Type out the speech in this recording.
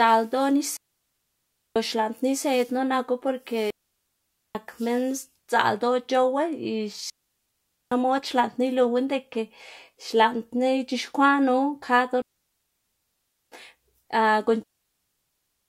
sdzaꞌl ldoꞌná lo xlaꞌndná isednu naku porke nak minn sdzaꞌl ldoꞌ c̲h̲owu y mod xlaꞌndná iluwná de ke xlaꞌndná ic̲h̲ixkwaꞌnu kad or guꞌn